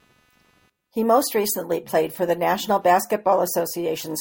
He most recently played for the National Basketball Association's